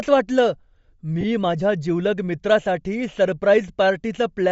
वाटलं! मी माझ्या जिवलग मित्रासाठी सरप्राईज पार्टीचं